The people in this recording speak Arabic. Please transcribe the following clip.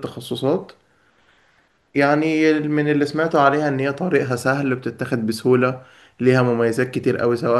التخصصات يعني من اللي سمعته عليها ان هي طريقها سهل بتتاخد بسهولة ليها مميزات كتير قوي سواء